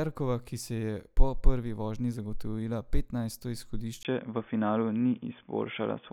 Ferkova, ki si je po prvi vožnji zagotovila petnajsto izhodišče, v finalu ni izboljšala